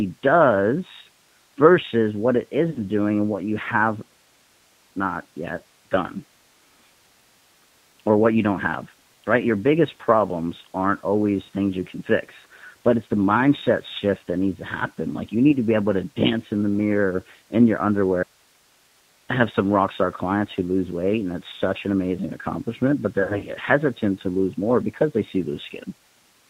does versus what it isn't doing and what you have not yet done or what you don't have right? Your biggest problems aren't always things you can fix, but it's the mindset shift that needs to happen. Like you need to be able to dance in the mirror in your underwear, I have some rock star clients who lose weight, and that's such an amazing accomplishment. But then they get hesitant to lose more because they see loose skin.